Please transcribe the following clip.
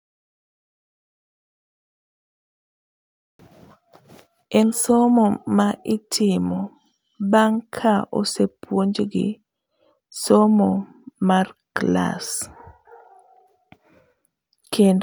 En somo ma itimo bang' ka osepuonjgi somo mar klas. Kendo